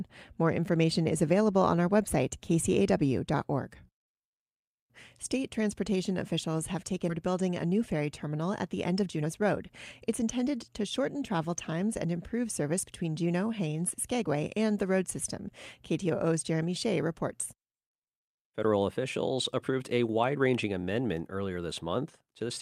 More information is available on our our website, kcaw.org. State transportation officials have taken toward building a new ferry terminal at the end of Juneau's Road. It's intended to shorten travel times and improve service between Juneau, Haines, Skagway, and the road system. KTOO's Jeremy Hsieh reports. Federal officials approved a wide ranging amendment earlier this month to the